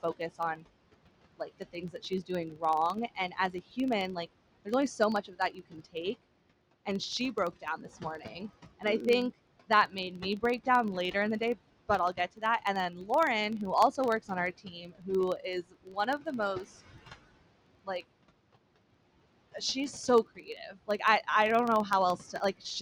focus on like the things that she's doing wrong. And as a human, like there's only so much of that you can take. And she broke down this morning, and mm. I think that made me break down later in the day. But I'll get to that. And then Lauren, who also works on our team, who is one of the most like she's so creative. Like I I don't know how else to like sh-